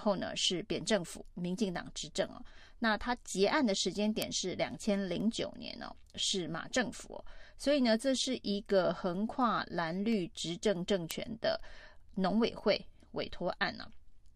候呢是扁政府、民进党执政啊。那他结案的时间点是两千零九年哦，是马政府。所以呢，这是一个横跨蓝绿执政政权的农委会委托案呢。